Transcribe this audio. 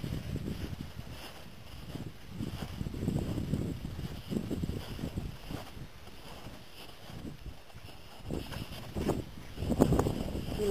He